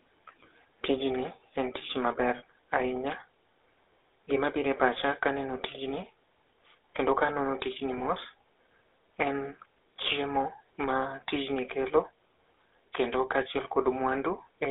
Tijni en tich maber ahinya, gima bire pacha kaneno tijni kendo kanono tijni mos. En chiemo ma tijni kelo kendo kaachiel kod mwandu e